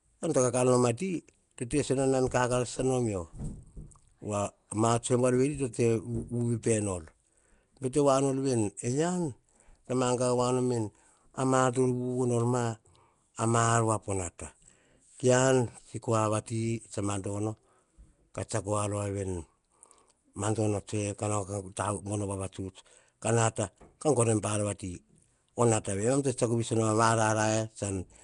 Ean to karkar nom ati, to te sisio nan karkar sasa nom yio. Ma tsoe buar veri to te vu pip enor. Bete voanor veni, ean, magava voa nom veni, a ma ar to vuvu nor ma, ma ar voa po nata. Kean akua vati tsa ma dono, ka tsiako voa rova veni. Madono tsoe, ka nao ka gono vavatuts. Ka nata, ka gono em pa ar vati. O nata vei, emam to tsetseako viso noma, a ma rarae, tsan